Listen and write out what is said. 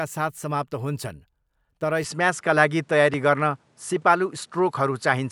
साथ समाप्त हुन्छन्, तर स्म्यासका लागि तयारी गर्न सिपालु स्ट्रोकहरू चाहिन्छन्।